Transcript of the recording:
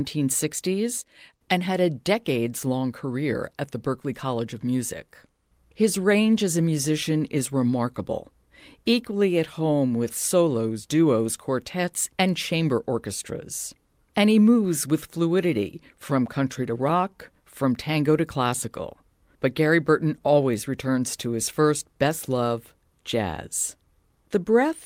1960s and had a decades long career at the Berklee College of Music. His range as a musician is remarkable, equally at home with solos, duos, quartets, and chamber orchestras. And he moves with fluidity from country to rock, from tango to classical. But Gary Burton always returns to his first best love, jazz. The breadth